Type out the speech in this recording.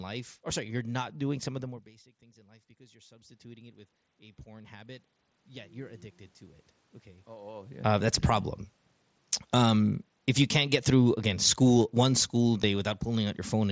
life, or sorry, you're not doing some of the more basic things in life because you're substituting it with a porn habit, yeah, you're mm-hmm. addicted to it. Okay. Oh, oh yeah. Uh, that's a problem. Um, if you can't get through again school one school day without pulling out your phone